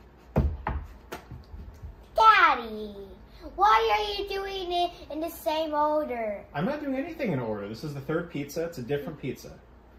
Daddy, why are you doing it in the same order? I'm not doing anything in order. This is the third pizza. It's a different pizza.